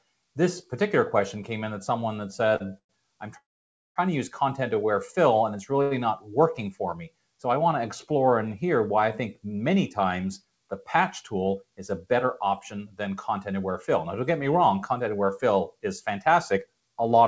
This particular question came in that someone that said, I'm trying to use content-aware fill and it's really not working for me. So I want to explore and hear why I think many times the patch tool is a better option than content-aware fill. Now don't get me wrong, content-aware fill is fantastic a lot